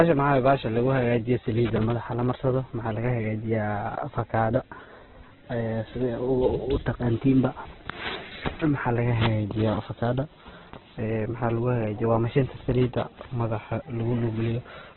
bahaashan maxa waaye bahaasha laguu hagajiiyo salidaa madaaxa laamarsado. maxa lagaa hagaajiya afakadaa ee sidaa aa uu taqantiinba maxa lagaa hagaajiya afakaada ee maxa laguu hagajiiya waa mashiinta salida madaaxa luguu nugleeyo